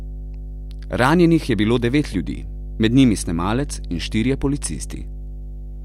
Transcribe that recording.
Ranjenih je bilo devet ljudi, med njimi snemalec in štirje policisti.